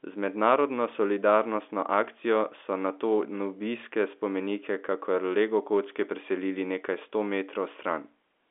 Z mednarodno solidarnostno akcijo so nato nubijske spomenike kakor legokocke preselili nekaj sto metrov stran.